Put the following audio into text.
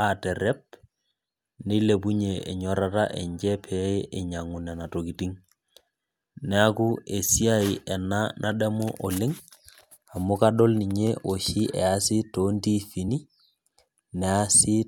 aterrep, nilepunye enyorrata enche pee inyang'u nena tokiting. Neeku esiai ena nadamu oleng, amu kadol ninye oshi eesi tontiifini, neesi